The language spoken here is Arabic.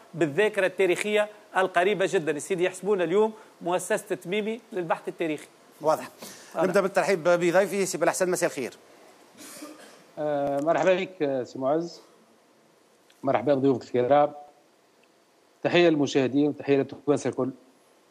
بالذاكرة التاريخية القريبة جدا سيدي يحسبونا اليوم مؤسسة التميمي للبحث التاريخي واضح أنا. نبدأ بالترحيب بضيفي سي بلحسن مساء الخير آه، مرحبا بك آه، سي معز مرحبا بضيوفك الكرام تحية للمشاهدين وتحية للتوانسة الكل